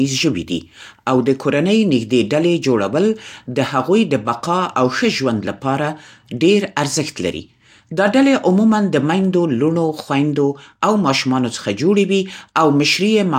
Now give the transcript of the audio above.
ژوي دي او د کورنۍ نږدې ډلې جوړول د هغوی د بقا او ښه ژوند لپاره ډېر ارزښت لري. دا ډلې عموماً د میندو، لوڼو، خویندو او ماشومانو څخه جوړې وي او مشرې یې